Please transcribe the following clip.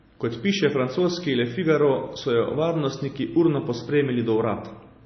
Kot piše francoski Le Figaro, so jo varnostniki urno pospremili do vrat.